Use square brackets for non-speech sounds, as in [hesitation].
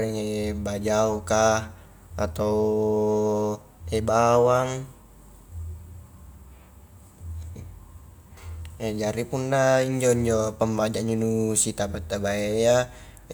akgorengi bajao kah, atau [hesitation] bawang, [hesitation] jari punna injo-njo pammaja nu sitaba-tabayya